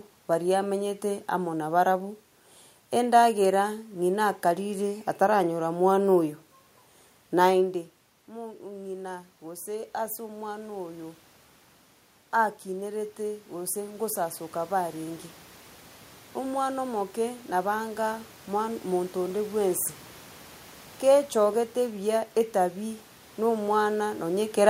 bari amenyete amo nabarabwo, endagera ng'ina akarire ataranyora mwana oyo, naende moong'ina gose ase omwana oyo akinerete gose ngosasoka barenge. Omwana omoke nabo anga mwa monto onde bwensi. Kechogete buya etabia, na omwana nonya